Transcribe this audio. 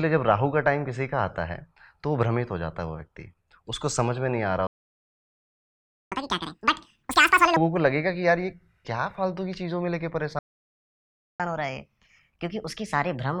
जब राहु का टाइम किसी का आता है तो वो भ्रमित हो जाता है वो व्यक्ति उसको समझ में नहीं आ रहा होता कि क्या करें बट उसके आसपास वाले लोगों को लगेगा कि यार ये क्या फालतू की चीज़ों में लेके परेशान हो रहा है क्योंकि उसकी सारे भ्रम